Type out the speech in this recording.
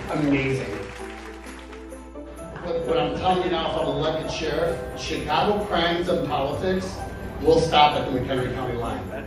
amazing. What, I'm telling you now a elected sheriff, Chicago crimes and politics will stop at the McHenry County line.